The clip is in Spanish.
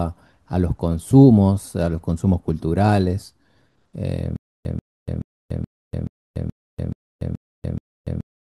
a, a los consumos, a los consumos culturales. Eh, otro